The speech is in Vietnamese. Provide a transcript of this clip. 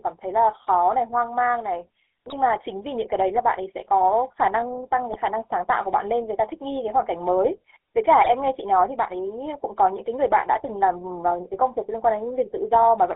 cảm thấy là khó này, hoang mang này. Nhưng mà chính vì những cái đấy là bạn ấy sẽ có khả năng tăng cái khả năng sáng tạo của bạn lên với cả thích nghi cái hoàn cảnh mới. Với cả em nghe chị nói thì bạn ấy cũng có những cái người bạn đã từng làm vào những cái công việc liên quan đến việc tự do mà vẫn